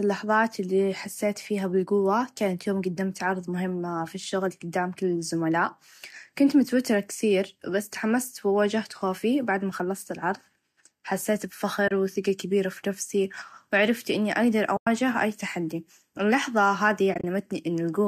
لحظات إلي حسيت فيها بالقوه كان يوم قدمت عرض مهم في الشغل قدام كل الزملاء كنت متوتره كثير بس تحمست و واچهت خوفي بعد ما خلصت العرض حسيت بفخر و ثقه كبيره في نفسي و عرفت إني أقدر أواچه أي تحدي اللحظه هاذي علمتني إن